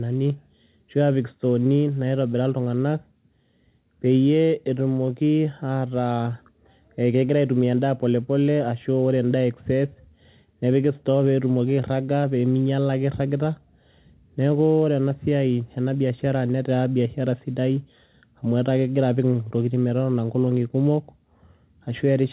ashu istooni naaitobira iltunganak. pee etumoki ataa ekigira aitumia edaa polepole ashu ore edaa excess nepiki store pee etumoki airaga pee mingiala ake iragita, neeku ore ena siai ena biashara netaa biashara sidai amu etaa kegira apik intokitin metotona nkolongi kumok ashu